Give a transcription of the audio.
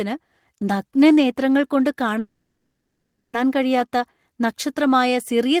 നഗ്നനേത്രങ്ങൾ കൊണ്ട് കാണാൻ കഴിയാത്ത നക്ഷത്രമായ സിറിയസ്